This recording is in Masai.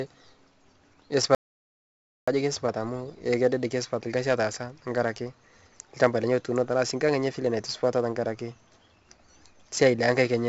esupat kajo kesupat amuu eh kedede kesupat lgasi ataasa ntankare ake lchamba lenye otuuno tanaa sii nkang' enye vile naitusupata ntankare ake siai lenkaik